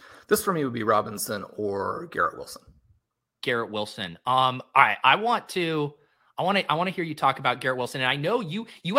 This for me would be Robinson or Garrett Wilson. Garrett Wilson. Um, all right, I want to, I want to, I want to hear you talk about Garrett Wilson. And I know you you